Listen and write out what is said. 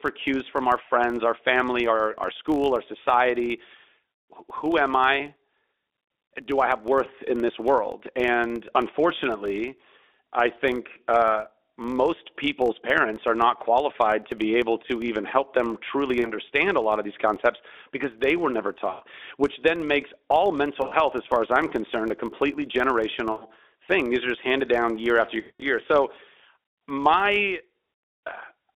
for cues from our friends, our family, our our school, our society. Wh- who am I? Do I have worth in this world? And unfortunately, I think uh, most people's parents are not qualified to be able to even help them truly understand a lot of these concepts because they were never taught, which then makes all mental health, as far as I'm concerned, a completely generational thing. These are just handed down year after year. So, my.